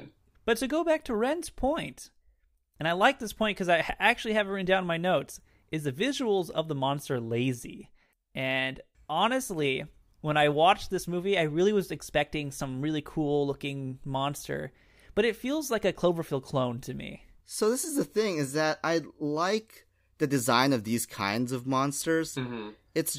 But to go back to Ren's point, and I like this point because I actually have it written down in my notes, is the visuals of the monster lazy. And honestly, when I watched this movie, I really was expecting some really cool looking monster, but it feels like a Cloverfield clone to me. So this is the thing is that I like the design of these kinds of monsters. Mm-hmm. It's